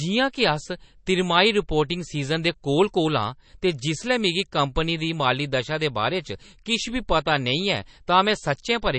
जि'यां के अस तिमाही रिपोर्टिंग सीज़न दे कोल-कोल आं ते जिसलै मिगी कंपनी दी माली दशा दे बारे च किश बी पता नेईं ऐ तां में सच्चैं